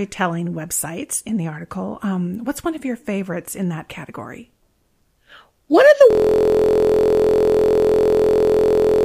websites in the article. Um, what's one of your favorites in that category? One of the Storyworth.